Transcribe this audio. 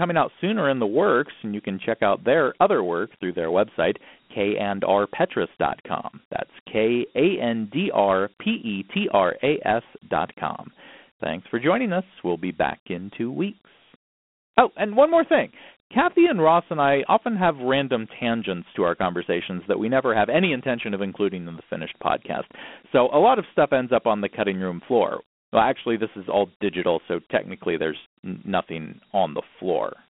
coming out soon or in the works, and you can check out their other work through their website, kandrpetras.com. That's K A N D R P E T R A S.com. Thanks for joining us. We'll be back in two weeks. Oh, and one more thing. Kathy and Ross and I often have random tangents to our conversations that we never have any intention of including in the finished podcast. So a lot of stuff ends up on the cutting room floor. Well, actually, this is all digital, so technically there's n- nothing on the floor.